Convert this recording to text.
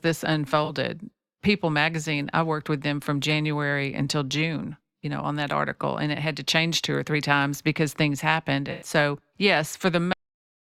this unfolded. People magazine, I worked with them from January until June, you know, on that article, and it had to change two or three times because things happened. so, yes, for the most part,